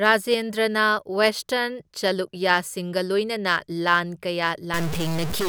ꯔꯥꯖꯦꯟꯗ꯭ꯔꯅ western ꯆꯂꯨꯛꯌꯥꯁꯤꯡꯒ ꯂꯣꯏꯅꯅ ꯂꯥꯟ ꯀꯌꯥ ꯂꯥꯟꯊꯦꯡꯅꯈꯤ꯫